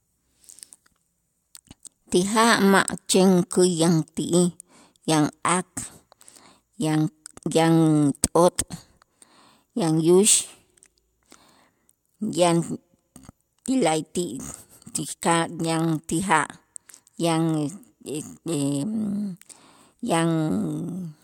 Ti ja' ma' chen käy yanti'ij yan aak, yan yan t'ot', yan xux yan ti la'ayti' ti ka' yan ti ja' yan este yan